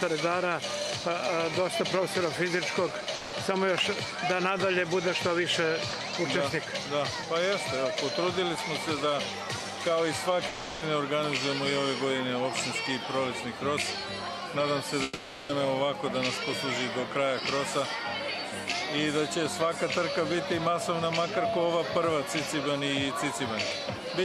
redara, dosta profesora fizičkog, samo još da nadalje bude što više učesnika. Da, da, pa jeste, evo, potrudili smo se da kao i svake godine organizujemo i ove godine opštinski i prolećni kros. Nadam se da vreme ovako da nas posluži do kraja krosa i da će svaka trka biti masovna, makar ko ova prva Ciciban i Ciciban.